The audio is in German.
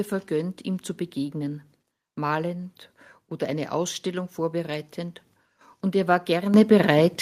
vergönnt, ihm zu begegnen, malend oder eine Ausstellung vorbereitend, und er war gerne bereit,